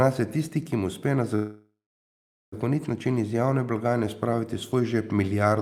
nas je tisti, ki mu uspe na zakonit način iz javne blagajne spraviti v svoj žep milijardo